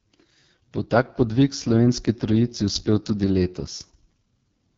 Bo tak podvig slovenski trojici uspel tudi letos?